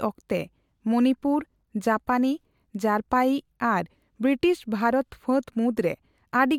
ᱚᱠᱛᱮ, ᱢᱚᱱᱤᱯᱩᱨ ᱡᱟᱯᱟᱱᱤ ᱡᱟᱨᱯᱟᱭᱤᱡ ᱟᱨ ᱵᱨᱤᱴᱤᱥ ᱵᱷᱟᱨᱚᱛ ᱯᱷᱟᱹᱛ ᱢᱩᱫ ᱨᱮ